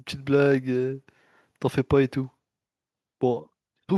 petite blague, euh, t'en fais pas et tout. Bon, je trouve